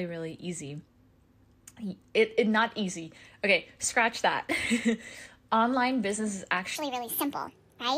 really easy it, it not easy okay scratch that online business is actually really simple right